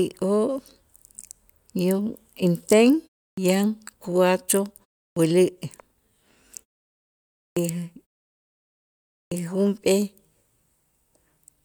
inwilioo' yum inten yan cuatro wuli' y- y junp'ee